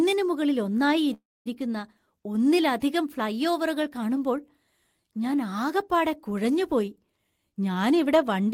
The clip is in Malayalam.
ഒന്നിന് മുകളിൽ ഒന്നായി ഇരിക്കുന്ന ഒന്നിലധികം ഫ്‌ളൈ ഓവറുകൾ കാണുമ്പോൾ ഞാൻ ആകപ്പാടെ കുഴഞ്ഞു പോയി. ഞാനിവിടെ വണ്ടി